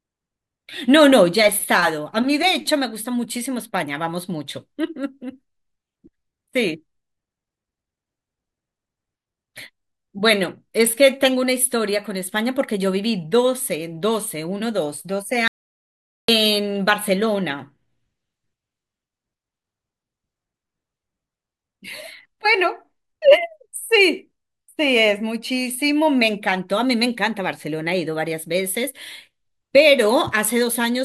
No, no, ya he estado. A mí, de hecho, me gusta muchísimo España, vamos mucho. Sí. Bueno, es que tengo una historia con España porque yo viví doce, doce, uno, dos, doce en Barcelona. Bueno, sí, sí, es muchísimo. Me encantó, a mí me encanta Barcelona, he ido varias veces, pero hace dos años